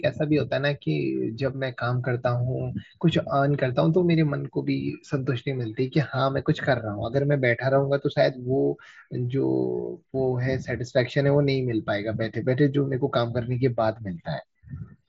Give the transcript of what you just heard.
ऐसा भी होता है ना कि जब मैं काम करता हूँ कुछ अर्न करता हूँ तो मेरे मन को भी संतुष्टि मिलती है कि हाँ मैं कुछ कर रहा हूँ अगर मैं बैठा रहूंगा तो शायद वो जो वो है सेटिस्फेक्शन है वो नहीं मिल पाएगा बैठे बैठे जो मेरे को काम करने के बाद मिलता है